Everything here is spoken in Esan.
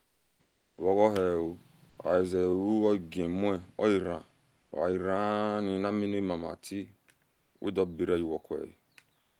ovhia o ogazeu orn mun ohira ohira ohira enamini imanatie wedio bero yu wekua